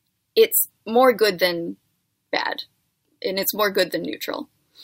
it's more good than bad and it's more good than neutral.